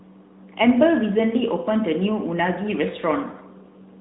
Amber recently opened a new Unagi restaurant